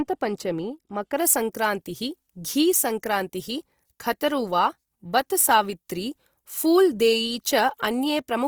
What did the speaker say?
वसन्तपञ्चमी, मकरसङ्क्रान्तिः, घी सङ्क्रान्तिः, खतरुवा, वत् सावित्री, फूल् देयी च अन्ये